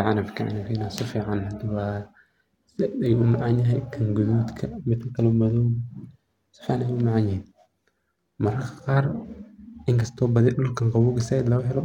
canabka .Waa inaad si fican aad uu cunto. Aad buu u macan yahay gadudka, mid ka kale oo madow aad ayey u macan yihin, mararka qaar inkasto badhi dhulkan qawow zaid loga helo